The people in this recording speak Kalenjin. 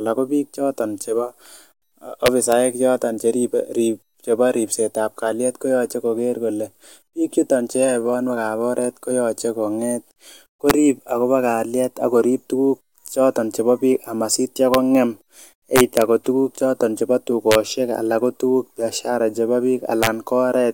anan ko biik choton chebo afisaek choton cheribe chebo ripset ab kalyet koyoche koker kole biik chuton chuyoe bonwek ab oret koyoche kong'et koriib akobo kalyet akorib tuguk choton chebo biik amasitya kong'em either ko tuguk choton chebo tugosiek anan ko tuguk biashara chebo biik anan ko oret